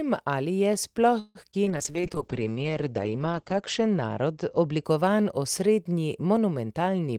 vem, ali je sploh kje na svetu primer, da ima kakšen narod oblikovan osrednji, monumentalni